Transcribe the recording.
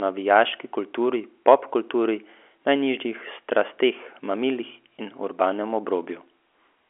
navijaški kulturi, pop kulturi, najnižjih strasteh, mamilih in urbanem obrobju.